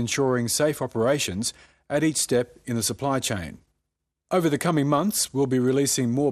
ensuring safe operations at each step in the supply chain. Over the coming months, we'll be releasing more